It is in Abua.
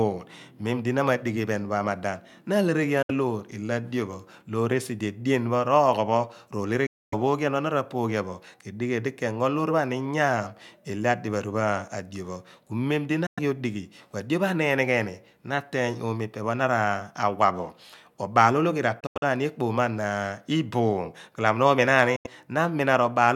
emoon memdi na ma dighi iphen pho a madan na a hereghian loor ilo adio pho loor esi di edien pho roghor pho ro lereghian, rophoghian pho na rapooghian bo kedighi edi kengo loor pho ana innyaam ilo adipheri pho adio pho mem di na ghi odi ghi kua dio pho ana enighi na ateeny omoo i phe na ra wa bo obaal-ologhi ra tool ghan ni ekpoom mo ana iboom ghala mo na umi na ni na mina